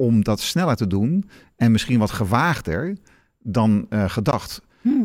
om dat sneller te doen en misschien wat gewaagder dan eh, gedacht. Hmm.